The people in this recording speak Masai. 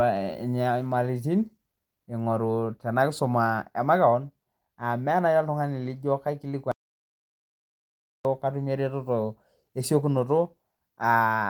inyamalitin, ing'oru tena kisuma emakeon, meeta nai oltung'ani lijo kaikilikwan lijo katumie ereteto esiokinoto, ah